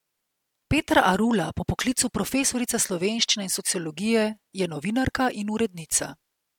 Petra Arula, po poklicu profesorica slovenščine in sociologije, je novinarka in urednica.